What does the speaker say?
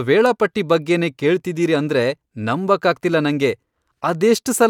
ವೇಳಾಪಟ್ಟಿ ಬಗ್ಗೆನೇ ಕೇಳ್ತಿದೀರಿ ಅಂದ್ರೆ ನಂಬಕ್ಕಾಗ್ತಿಲ್ಲ ನಂಗೆ! ಅದೆಷ್ಟ್ ಸಲ